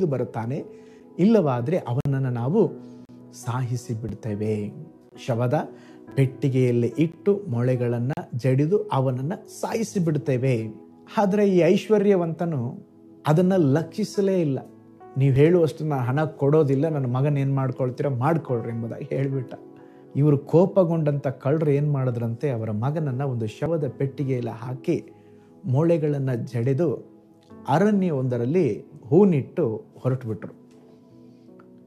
ಬರುತ್ತಾನೆ ಇಲ್ಲವಾದರೆ ಅವನನ್ನು ನಾವು ಸಾಹಿಸಿ ಬಿಡ್ತೇವೆ ಶವದ ಪೆಟ್ಟಿಗೆಯಲ್ಲಿ ಇಟ್ಟು ಮೊಳೆಗಳನ್ನು ಜಡಿದು ಅವನನ್ನು ಸಾಯಿಸಿಬಿಡ್ತೇವೆ ಆದರೆ ಈ ಐಶ್ವರ್ಯವಂತನು ಅದನ್ನು ಲಕ್ಷಿಸಲೇ ಇಲ್ಲ ನೀವು ಹೇಳುವಷ್ಟು ನಾನು ಹಣ ಕೊಡೋದಿಲ್ಲ ನನ್ನ ಮಗನ ಏನು ಮಾಡ್ಕೊಳ್ತೀರೋ ಮಾಡ್ಕೊಳ್ರಿ ಎಂಬುದಾಗಿ ಹೇಳಿಬಿಟ್ಟ ಇವರು ಕೋಪಗೊಂಡಂಥ ಕಳ್ಳರು ಏನು ಮಾಡಿದ್ರಂತೆ ಅವರ ಮಗನನ್ನು ಒಂದು ಶವದ ಪೆಟ್ಟಿಗೆಯಲ್ಲಿ ಹಾಕಿ ಮೂಳೆಗಳನ್ನು ಜಡೆದು ಅರಣ್ಯವೊಂದರಲ್ಲಿ ಹೂನಿಟ್ಟು ಹೊರಟುಬಿಟ್ರು